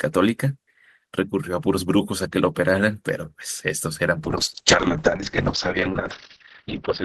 católica, recurrió a puros brujos a que lo operaran, pero pues estos eran puros charlatanes que no sabían nada y pues